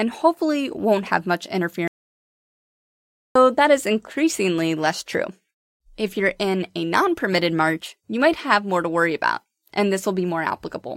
and hopefully won't have much interference though that is increasingly less true. If you're in a non permitted march, you might have more to worry about, and this will be more applicable.